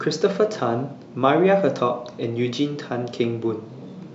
Christopher Tan Maria Hertogh and Eugene Tan Kheng Boon